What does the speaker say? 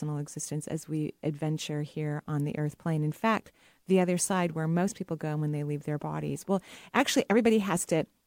existence as we adventure here on the earth plane. In fact, the other side where most people go when they leave their bodies. Well, actually, everybody has to